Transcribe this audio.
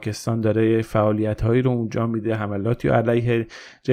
پاکستان داره فعالیت هایی رو اونجا میده حملاتی و علیه جبه